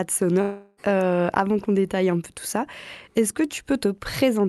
sonores. Euh, avant qu'on détaille un peu tout ça, est-ce que tu peux te présenter